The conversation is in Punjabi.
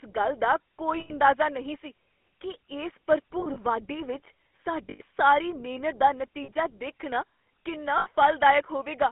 ਗੱਲ ਦਾ ਕੋਈ ਅੰਦਾਜ਼ਾ ਨਹੀਂ ਸੀ ਕੀ ਇਸ ਭਰਪੂਰ ਵਾਢੀ ਵਿਚ ਸਾਡੀ ਸਾਰੀ ਮਿਹਨਤ ਦਾ ਨਤੀਜਾ ਦੇਖਣਾ ਕਿੰਨਾ ਫ਼ਲਦਾਇਕ ਹੋਵੇਗਾ।